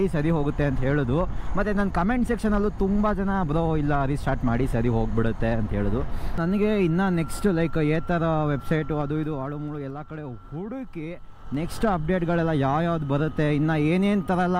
ಸರಿ ಹೋಗುತ್ತೆ ಅಂತ ಹೇಳೋದು ಮತ್ತು ನನ್ನ ಕಮೆಂಟ್ ಸೆಕ್ಷನಲ್ಲೂ ತುಂಬ ಜನ ಬ್ರೋ ಇಲ್ಲ ರೀಸ್ಟಾರ್ಟ್ ಮಾಡಿ ಸರಿ ಹೋಗಿಬಿಡುತ್ತೆ ಅಂತ ಹೇಳೋದು ನನಗೆ ಇನ್ನು ನೆಕ್ಸ್ಟ್ ಲೈಕ್ ಏ ಥರ ವೆಬ್ಸೈಟು ಅದು ಇದು ಅಳುಮುಳು ಎಲ್ಲ ಕಡೆ ಹುಡುಕಿ ನೆಕ್ಸ್ಟ್ ಅಪ್ಡೇಟ್ ಅಪ್ಡೇಟ್ಗಳೆಲ್ಲ ಯಾವ ಯಾವ್ದು ಬರುತ್ತೆ ಇನ್ನು ಏನೇನು ಥರ ಎಲ್ಲ